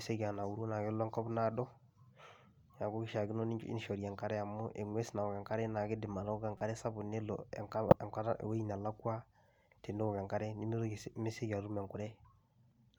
nemesioki anauru naake elo enkop naado. Neeku ishaakino nishori enkare amu eng'ues nawok enkare naake iidim atooko enkare sapuk nelo enka enkata ewoi nelakua tenewok enkare nemitoki sii nemesioki aning' enkure